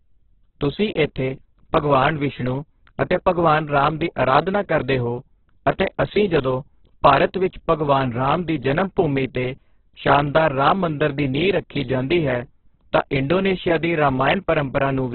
ਤੁਸੀਂ ਇੱਥੇ ਭਗਵਾਨ ਵਿਸ਼ਣੁ ਅਤੇ ਭਗਵਾਨ ਰਾਮ ਦੀ ਅਰਾਧਨਾ ਕਰਦੇ ਹੋ ਅਤੇ ਅਸੀਂ ਜਦੋਂ ਭਾਰਤ ਵਿੱਚ ਭਗਵਾਨ ਰਾਮ ਦੀ ਜਨਮ ਭੂਮੀ ਤੇ ਸ਼ਾਨਦਾਰ ਰਾਮ ਮੰਦਿਰ ਦੀ ਨੀਂਹ ਰੱਖੀ ਜਾਂਦੀ ਹੈ ਤਾਂ ਇੰਡੋਨੇਸ਼ੀਆ ਦੀ ਰਾਮਾਯਣ ਪਰੰਪਰਾ ਨੂੰ